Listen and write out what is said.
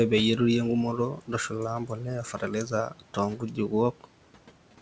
peyie eturi enkumoto, ntushula embolea o fertiliser too nkujlupuok